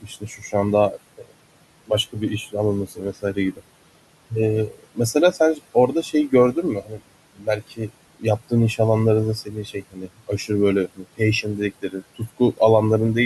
şu şu anda e, başka bir iş alanındasın vesaire gibi. Ee, mesela sen orada şey gördün mü? Hani belki yaptığın iş alanları da senin şey hani aşırı böyle hani passion dedikleri tutku alanların